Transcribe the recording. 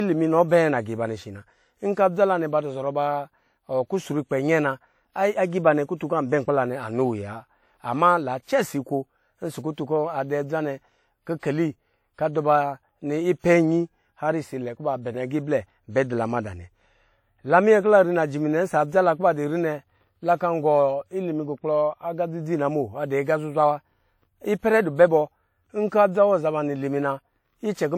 ilimi nɔ bɛ laqa ba nɛ shi na nkɔ adza la nɛ ba du zɔrɔ ba kusru kpɛ nyɛɛ na aga ibanɛ kutu kɔ ambɛ nkpi la nɛ anɔ wuya wa ama la cɛ si nko ɔsɔ kutun kɔ adɔ adz a nɛ kikeli kɔ aduba nɔ ipɛnyi har isa ilɛ nɛ ha kɔ ba bɛnɛ agi blɛ bɛ dɔ la mada nɛ la mmyɛ kɔ la ri najimi nɛ ɔsɔ adza la kɔ ba rinɛ la kan gɔ ili mi gɔ kplɔ aga dzi dzi na bo adu aga zuzwa wa ipɛrɛ du bɛ bɔ. nkɔ adza wɔ ba za ba linimi na icɛ kɔ